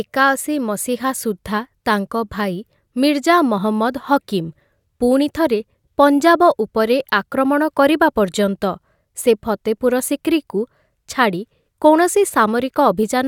ଏକାଅଶୀ ମସିହା ସୁଦ୍ଧା ତାଙ୍କ ଭାଇ ମିର୍ଜା ମହମ୍ମଦ୍‌ ହକିମ୍‌ ପୁଣିଥରେ ପଞ୍ଜାବ ଉପରେ ଆକ୍ରମଣ କରିବା ପର୍ଯ୍ୟନ୍ତ, ସେ ଫତେପୁର ସିକ୍ରିକୁ ଛାଡ଼ି କୌଣସି ସାମରିକ ଅଭିଯାନରେ